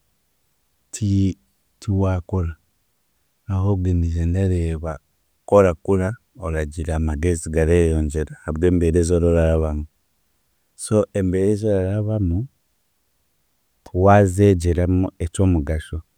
ti- tuwaakura ahoobwe niija ndareeba, korakura, oragira amagezi gareeyongyera habw'embeera ezoraba orarabamu. So embeera ez'orarabamu waazeegyeramu eky'omugasho,